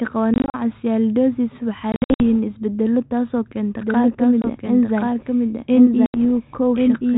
qaba nooca sialidosis waxaan leeyahay isbeddello taasoo keenta qaar ka mid ah enzyme NEU koow shaqeeya.